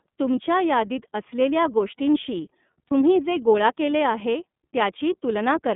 तुमच्या यादीत असलेल्या गोष्टींशी तुम्ही जे गोळा केले आहे त्याची तुलना करा.